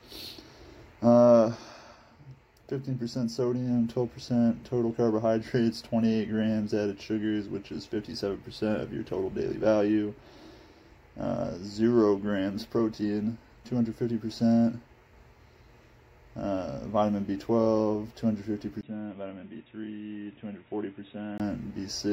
Uh, 15% sodium, 12% total carbohydrates, 28 grams added sugars, which is 57% of your total daily value. Uh, 0 grams protein, 250% uh, vitamin B12, 250%, vitamin B3, 240%,